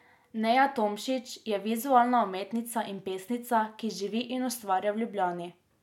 Neja Tomšič je vizualna umetnica in pesnica, ki živi in ustvarja v Ljubljani.